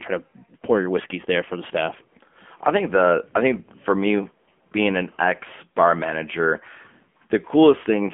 try to pour your whiskeys there for the staff? I think the I think for me being an ex bar manager, the coolest thing